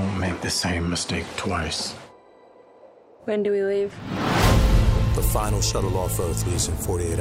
won't make the same mistake twice. When do we leave? The final shuttle off Earth leaves in 48